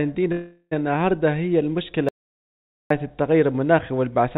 عندينا انهارده هي المشكلة بتاعت التغير المناخي والانبعاسات